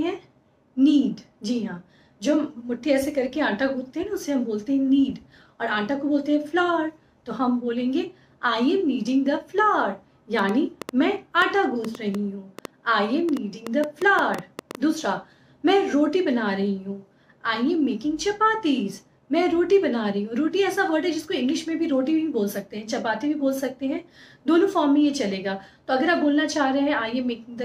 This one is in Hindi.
हैं नीड जी हाँ जो मुट्ठी ऐसे करके आटा गूंथते हैं ना उसे हम बोलते हैं नीड और आटा को बोलते हैं फ्लावर तो हम बोलेंगे I am kneading the flour यानी मैं आटा गूंथ रही हूँ I am kneading the flour दूसरा मैं रोटी बना रही हूँ आई एम मेकिंग चपातीज़ मैं रोटी बना रही हूँ रोटी ऐसा वर्ड है जिसको इंग्लिश में भी रोटी भी बोल सकते हैं चपाती भी बोल सकते हैं दोनों फॉर्म में ये चलेगा तो अगर आप बोलना चाह रहे हैं आई एम मेकिंग द